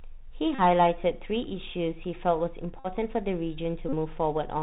he highlighted three issues he felt was important for the region to move forward